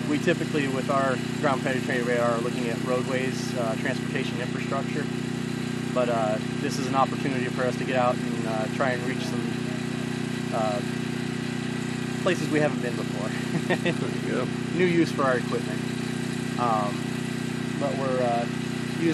we typically, with our ground penetrating radar, are looking at roadways, uh, transportation infrastructure, but uh, this is an opportunity for us to get out and try and reach some uh, places we haven't been before. there you go. New use for our equipment. Um, but we're uh,